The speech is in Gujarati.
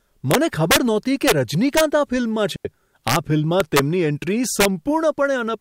મને ખબર નહોતી કે રજનીકાંત આ ફિલ્મમાં આ ફિલ્મમાં તેમની એન્ટ્રી સંપૂર્ણપણે